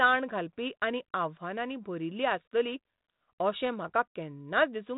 ताण घालपी आनी आव्हानांनी भरिल्ली आसतली अशें म्हाका केन्नाच दिसूंक